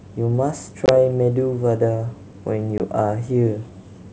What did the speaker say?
you must try Medu Vada when you are here